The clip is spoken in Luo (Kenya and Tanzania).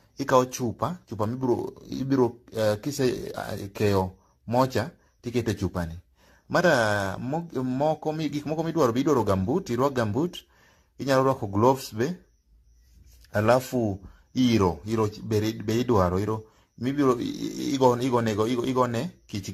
ikawo chupa, chupa ma ibiro kise kayo mocha to iketo e chupani, gik moko ma be idwaro irwak gambut inyalo rwako gloves be alafu iro. iro be idwaro alafu igo nekich